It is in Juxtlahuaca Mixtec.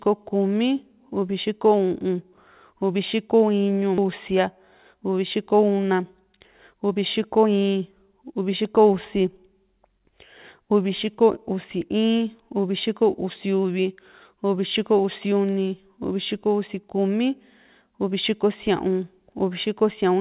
kumi, uvi xiko u´un, uvi xiko iñu, usia, uvi xiko una, uvi xiko íín, uvi xiko usi, uvi xiko usi in, uvi xiko usi uvi, uvi xiko usi uni, uvi xiko usi kumi, uvi xiko sia´un, uvi xiko sia´un